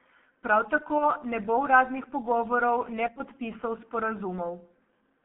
Prav tako ne bo uradnih pogovorov, ne podpisov sporazumov.